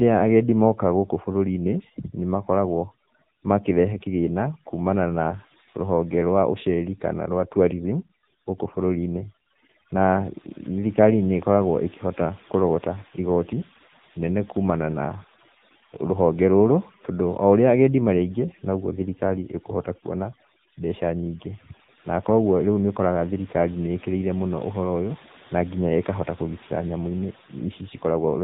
rĩrĩa agedi moka gŭkŭ bŭrŭriinĩ nĩmakoragwo makĩrehe kĩgĩna kŭŭmana na rŭhonge rwa ŭceri kana rwa tŭarizim gŭkŭ bŭrŭriinĩ na thirikari nĩĩkoragwo ĩkĩhota kŭrogota igoti inene kŭmana na rŭhonge rŭrŭ tondŭ o ŭrĩaagedi marĩ aingĩ nogŭo thirikari ĩkŭhota kŭona mbeca nyingĩ, na kŭogŭo rĩŭ nĩŭkoraga thirikari nĩĩkĩrĩire mŭno ŭhoro ŭyŭ na nginya ĩkahota kŭgitĩra nginya nyamŭ ici cikoragwo